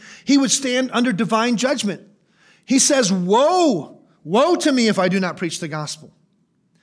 he would stand under divine judgment. He says, Woe! Woe to me if I do not preach the gospel.